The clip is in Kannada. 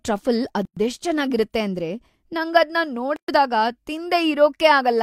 ಟ್ರಫಲ್ ಅದೆಷ್ಟ್‌ ಚೆನಾಗಿರತ್ತೆ ಅಂದ್ರೆ ನಂಗದ್ನ ನೋಡ್ದಾಗ ತಿನ್ದೇ ಇರೋಕೇ ಆಗಲ್ಲ.